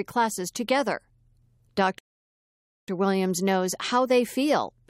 classes together. Dr. Williams knows how they feel